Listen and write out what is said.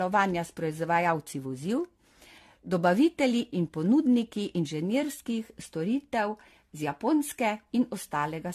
sodelovanja s proizvajalci vozil, dobavitelji in ponudniki inženirskih storitev z Japonske in ostalega